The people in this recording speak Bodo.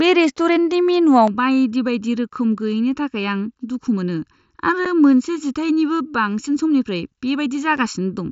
बे रेस्टुरेन्टनि मेनुआव बायदि बायदि रोखोम गैयैनि थाखाय आं दुखु मोनो आरो मोनसे जिथायनिबो बांसिन समनिफ्राय बेबायदि जागासिनो दं।